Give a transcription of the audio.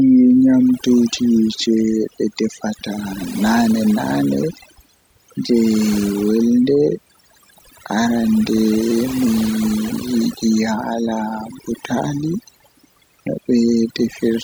jei burdaa yiduki sembe kanjum woni fijirde jei habre bana boksin malla reksilin ngam kanjum do doole anaftira be sembe ma haa babal wadugo dow anaftirai be sembe ma be fiya ma malla be nawna ma fijirde jei buri hoyugo bo kanjum woni fijirde kaati malla lido jei ondo